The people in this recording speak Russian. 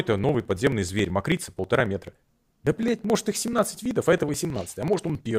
новый подземный зверь, мокрица полтора метра. Да, блядь, может их 17 видов, а это 18, а может он первый.